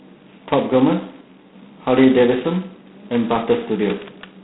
Top Gourmet Harley Davidson and Butter Studio